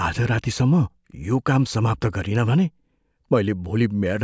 आज रातिसम्म यो काम समाप्त गरिनँ भने, मैले भोलि